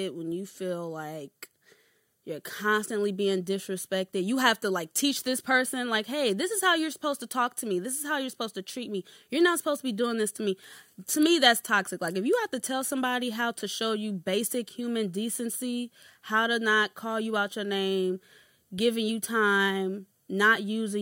when you feel like you're constantly being disrespected. You have to like teach this person, like, hey, this is how you're supposed to talk to me. This is how you're supposed to treat me. You're not supposed to be doing this to me. To me, that's toxic. Like, if you have to tell somebody how to show you basic human decency, how to not call you out your name, giving you time, not using